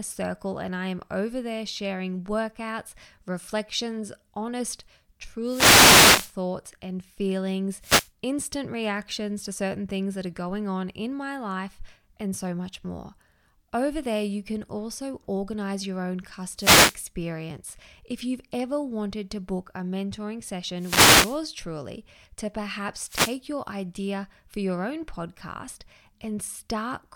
circle, and I am over there sharing workouts, reflections, honest, truly raw thoughts and feelings instant reactions to certain things that are going on in my life, and so much more. Over there, you can also organize your own custom experience. If you've ever wanted to book a mentoring session with yours truly to perhaps take your idea for your own podcast and start